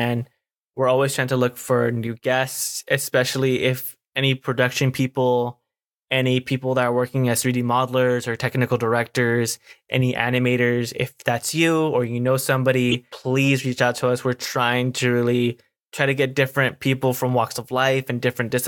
can, we're always trying to look for new guests, especially if any production people, any people that are working as 3D modelers or technical directors, any animators, if that's you or you know somebody, please reach out to us. We're trying to really try to get different people from walks of life and different